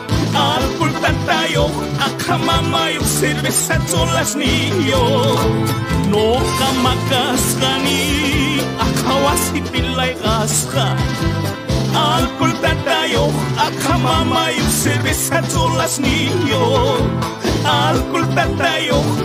Alpulta tayo akamamayong serbes sa No kamakasgani akawasi pilay kaska akamama yükselirse dolaşmıyor Alkolden yo yok